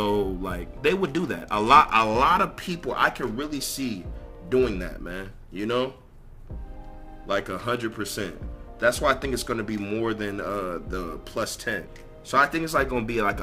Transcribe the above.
so like they would do that. A lot a lot of people I can really see doing that, man. You know? Like a hundred percent. That's why I think it's gonna be more than uh the plus ten. So I think it's like gonna be like